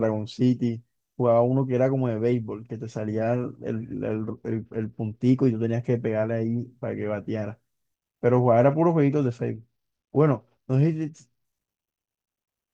Dragon City, jugaba uno que era como de béisbol, que te salía el, el, el- el- el puntico y tú tenías que pegarle ahí para que bateara. Pero jugaba era puros jueguitos de Facebook. Bueno, no sé si-